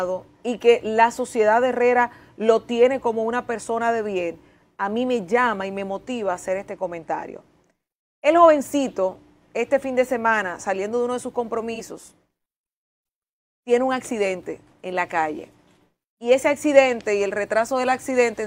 y que la sociedad de Herrera lo tiene como una persona de bien, a mí me llama y me motiva a hacer este comentario. El jovencito, este fin de semana, saliendo de uno de sus compromisos, tiene un accidente en la calle. Y ese accidente y el retraso del accidente en